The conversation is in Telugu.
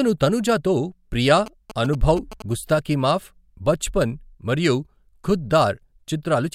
అతను తనుజాతో ప్రియా, అనుభవ్, గుస్తాకి మాఫ్, బచ్పన్ మరియు ఖుద్ దార్ చిత్రాలు